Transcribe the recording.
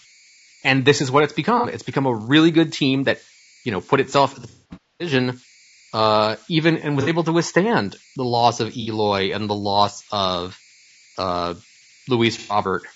And this is what it's become. It's become a really good team that, you know, put itself at the top of the division, uh, even and was able to withstand the loss of Eloy and the loss of uh, Luis Robert